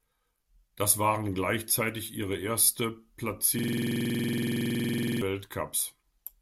Das waren gleichzeitig ihre erste Platzierung Weltcups.